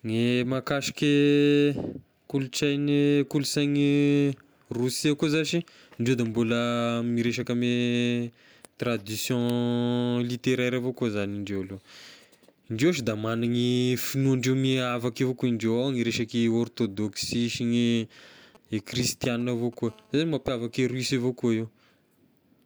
Ny mahakasiky kolontsainy kolonsain'ny Rosia koa zashy, indreo da mbola miresaka ame tradition litteraire avao koa zagny indreo aloha, indreo-shy da magnany fignoandreo miavaka avao ko indreo, ao ny resaky orthodoxie sy ny e kristianina avao koa, zay zagny mampiavaky Russe avao koa.